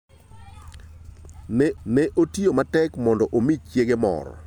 Ne otiyo matek mondo omi chiege morr.